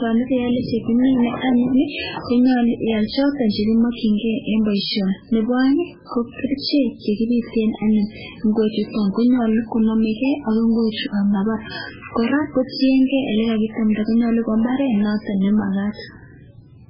chanibeiyale chekimine anyun konyalu iyal chaton chekimakin gei en baishoni Nebo aeng ko kerchek chekibiten anyun ingwek chuton konyalu konamgei ak ingwek amabar kora kotiyengei yekakitemda imbaret noton nemakat